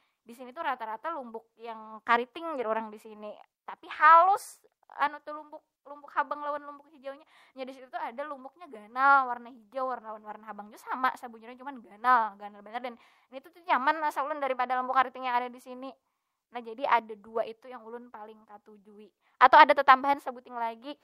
D sini tu rata- rata lumbuk yang kariting jar urang di sini. Tapi, halus lumbuk habang lawan lumbuk hijau. Nya disitu tu ada lumbuknya ganal, warna hijau, war- war- warna habang jua sama sebujurnya. Cuma ganal, gnaal banar. Ini tu tu nyaman asa ulun daripada lumbuk kariting yang ada di sini. Nah jadi ada dua itu nang ulun paling katujui, atau ada tetambahan sebuting lagi